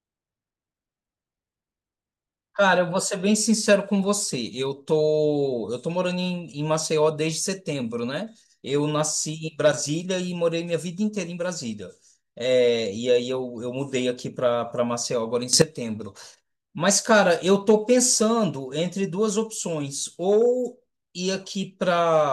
Cara, eu vou ser bem sincero com você. Eu tô, eu tô morando em, em Maceió desde setembro, né? Eu nasci em Brasília e morei minha vida inteira em Brasília. É, e aí eu, eu mudei aqui para para Maceió agora em setembro. Mas, cara, eu tô pensando entre duas opções. Ou ir aqui para